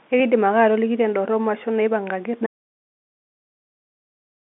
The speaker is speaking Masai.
ekidim ake atoliki te doropo mashon naipangangi